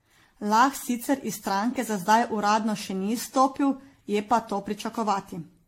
Lah sicer iz stranke za zdaj uradno še ni izstopil, je pa to pričakovati.